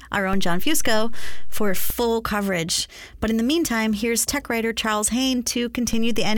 our own Jon Fusco, for full coverage. But in the meantime, here's tech writer Charles Haine to continue the NAB